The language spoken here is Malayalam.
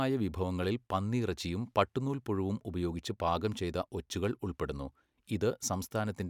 വിഭവങ്ങളിൽ പന്നിയിറച്ചിയും പട്ടുനൂൽ പുഴുവും ഉപയോഗിച്ച് പാകം ചെയ്ത ഒച്ചുകൾ ഉൾപ്പെടുന്നു, ഇത് സംസ്ഥാനത്തിന്റെ